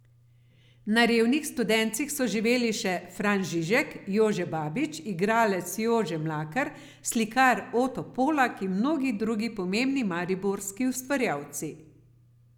Na revnih Studencih so živeli še Fran Žižek, Jože Babič, igralec Jože Mlakar, slikar Oto Polak in mnogi drugi pomembni mariborski ustvarjalci.